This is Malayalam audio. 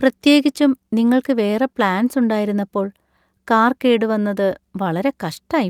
പ്രത്യേകിച്ചും നിങ്ങൾക്ക് വേറെ പ്ലാൻസ് ഉണ്ടായിരുന്നപ്പോൾ കാർ കേടുവന്നത് വളരെ കഷ്ടായിപ്പോയി.